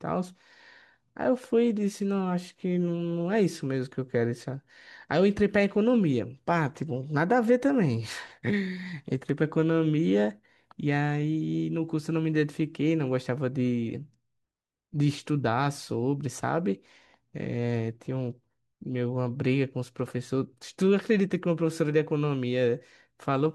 tal? Aí eu fui e disse, não, acho que não, não é isso mesmo que eu quero. Isso. Aí eu entrei pra economia. Pá, tipo, nada a ver também. Entrei pra economia e aí no curso eu não me identifiquei, não gostava de de estudar sobre, sabe? É, tinha um, meu, uma briga com os professores. Tu acredita que uma professora de economia falou